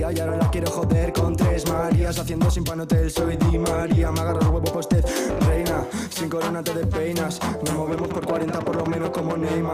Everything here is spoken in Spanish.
y ahora la quiero joder con tres marías Haciendo sin pan hotel, soy Di María Me agarro el huevo postez reina Sin corona te despeinas Nos movemos por 40 por lo menos como Neymar